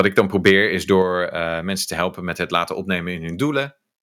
ik dan probeer is door eh, mensen te helpen met het laten opnemen in hun doelen,